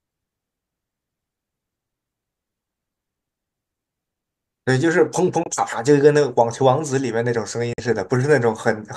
对，就是砰砰啪啪，就跟那个《网球王子》里面那种声音似的，不是那种很